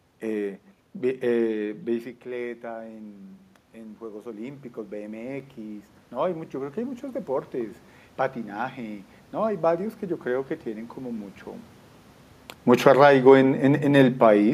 eh, bi- eh, bicicleta, en, en Juegos Olímpicos, BMX, ¿no? Hay mucho, yo creo que hay muchos deportes, patinaje, ¿no? Hay varios que yo creo que tienen como mucho, mucho arraigo en, en, en el país,